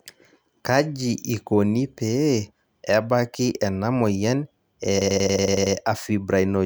Kaji ikoni pee ebaki ena moyian e afibrinogenemia?